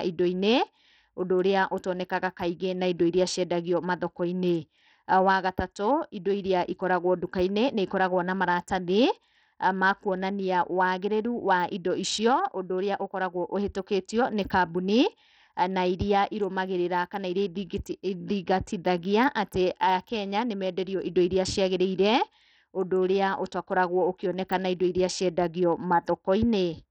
indo-inĩ ũndũ ũrĩa ũtonekaga kaingĩ na indo iria ciendagio mathoko-inĩ. Wa gatatũ, indo irĩa ikoragwo nduka-inĩ nĩikoragwo na maratathi ma kuonania wagĩrĩru wa indo icio, ũndũ ũrĩa ũkoragwo ũhĩtũkĩtio nĩ kambuni, na irĩa irũmagĩrĩra kana iria ithingatithagia atĩ akenya nĩmenderio indo iria ciagĩrĩire, ũndũ ũrĩa ũtakoragwo ũkĩoneka na indo irĩa ciendagio mathoko-inĩ.